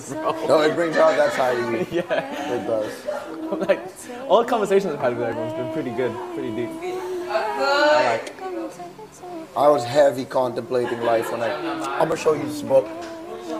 No, it brings out that side of you. Yeah, it does. like all the conversations I've had with everyone's been pretty good, pretty deep. I like. I was heavy contemplating life when I. I'm gonna show you this book.